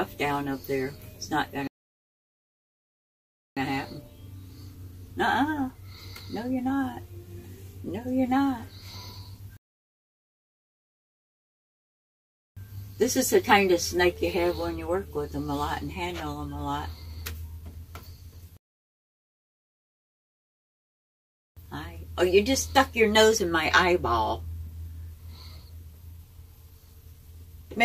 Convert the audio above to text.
down up there. It's not going to happen. Nuh-uh. No, you're not. No, you're not. This is the kind of snake you have when you work with them a lot and handle them a lot. I, oh, you just stuck your nose in my eyeball.